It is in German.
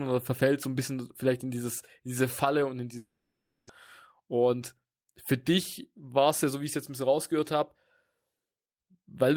oder verfällt so ein bisschen vielleicht in dieses, in diese Falle und in dieses Und für dich war es ja, so wie ich es jetzt ein bisschen rausgehört habe, weil